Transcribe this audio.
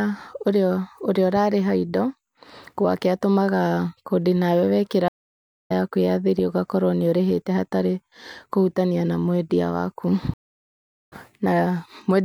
ũrĩa ũrĩa ũrarĩha indo, gwake atũmaga kũndi nawe wekĩra yaku ya thiri ũgakorwo nĩ ũrĩhĩte hatarĩ kũhutania na mwendia waku. Na mwendia